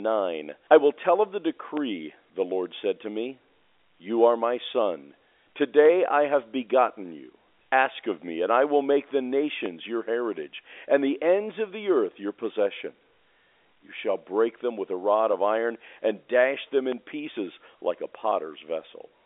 9. I will tell of the decree, the Lord said to me, You are my son. Today I have begotten you. Ask of me, and I will make the nations your heritage, and the ends of the earth your possession. You shall break them with a rod of iron, and dash them in pieces like a potter's vessel.